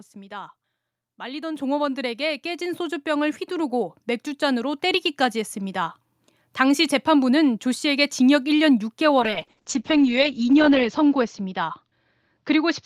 내리쳤습니다. 말리던 종업원들에게 깨진 소주병을 휘두르고 맥주잔으로 때리기까지 했습니다. 당시 재판부는 조 씨에게 징역 1년 6개월에 집행유예 2년을 선고했습니다. 그리고